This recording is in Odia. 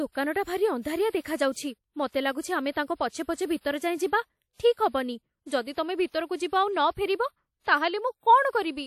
ଦୋକାନଟା ଭାରି ଅନ୍ଧାରିଆ ଦେଖାଯାଉଛି । ମତେ ଲାଗୁଛି ଆମେ ତାଙ୍କ ପଛେ ପଛେ ଭିତର ଯାଏଁ ଯିବା ଠିକ୍ ହବନି । ଯଦି ତମେ ଭିତରକୁ ଯିବ ଆଉ ନଫେରିବ ତା'ହେଲେ, ମୁଁ କ'ଣ କରିବି?